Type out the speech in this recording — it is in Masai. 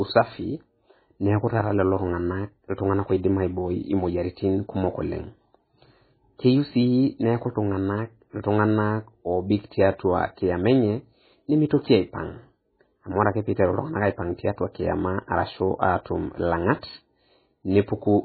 usafi neaku taata leo tung'ana iltung'ana oidim aibooi, imoyaritin kumok oleng'. Keyiu sii neaku iltung'anak iltung'anak oobik tiatua kiama enye nemeitoki aaipang' amu kore ake pee eiteru iltung'ana aipang' tiatua kiama arashu aatum ilang'at nepuku